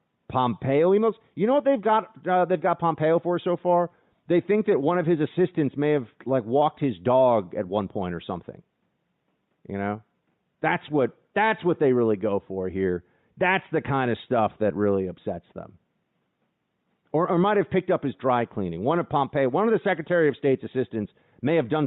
Pompeo emails. You know what they've got? Uh, they've got Pompeo for so far. They think that one of his assistants may have like walked his dog at one point or something. You know, that's what that's what they really go for here. That's the kind of stuff that really upsets them. Or, or might have picked up his dry cleaning. One of Pompeo, one of the Secretary of State's assistants may have done